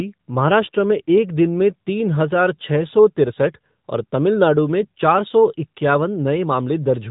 महाराष्ट्र में एक दिन में तीन हजार छः सौ तिरसठ और तमिलनाडु में चार सौ इक्यावन नए मामले दर्ज